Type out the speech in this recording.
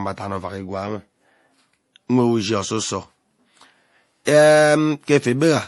adan ovak igwaawe nwee ushii osuso eemu ke efiegha